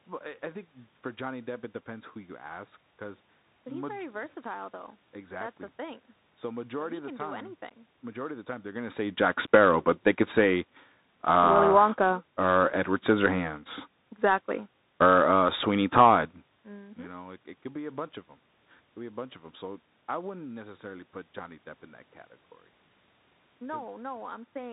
but I think for Johnny Depp it depends who you ask because but he's ma- very versatile, though. Exactly. That's the thing. So majority so of the time, Majority of the time, they're gonna say Jack Sparrow, but they could say uh, Willy Wonka or Edward Scissorhands. Exactly. Or uh, Sweeney Todd. Mm-hmm. You know, it, it could be a bunch of them. It could be a bunch of them. So I wouldn't necessarily put Johnny Depp in that category. No, no, I'm saying